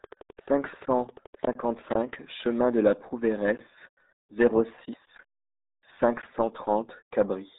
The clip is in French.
cinq cent cinquante-cinq chemin de la Prouveiresse, zéro six, cinq cent trente, Cabris